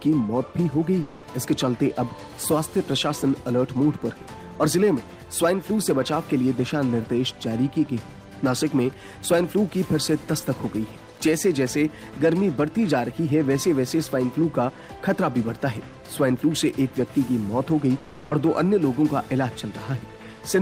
की मौत भी हो गई इसके चलते अब स्वास्थ्य प्रशासन अलर्ट मोड पर है और जिले में स्वाइन फ्लू से बचाव के लिए दिशा निर्देश जारी किए गए नासिक में स्वाइन फ्लू की फिर से दस्तक हो गई है जैसे जैसे गर्मी बढ़ती जा रही है वैसे वैसे स्वाइन फ्लू का खतरा भी बढ़ता है स्वाइन फ्लू से एक व्यक्ति की मौत हो गई और दो अन्य लोगों का इलाज चल रहा है